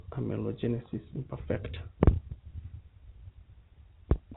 amelogenesis imperfecta?